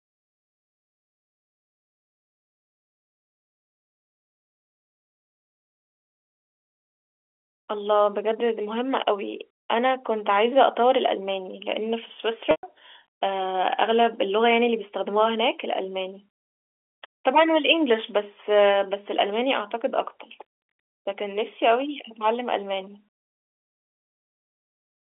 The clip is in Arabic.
الله بجد مهمة قوي أنا كنت عايزة أطور الألماني لأن في سويسرا آه، أغلب اللغة يعني اللي بيستخدموها هناك الألماني طبعا والإنجليش بس آه، بس الألماني أعتقد أكتر لكن نفسي قوي أتعلم ألماني